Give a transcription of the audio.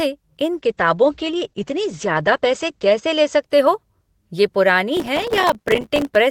इन किताबों के लिए इतने ज़्यादा पैसे कैसे ले सकते हो? ये पुरानी हैं या प्रिटिंग प्रेस